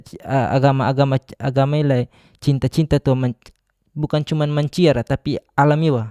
a agama agama `agama i lai cinta cinta tu manc bukan cuman mancia ra tapi alam iwa